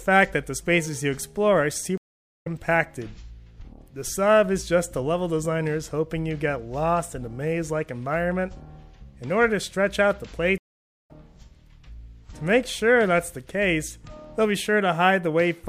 fact that the spaces you explore are super compacted. The sub is just the level designers hoping you get lost in a maze-like environment in order to stretch out the playtime. To make sure that's the case, they'll be sure to hide the way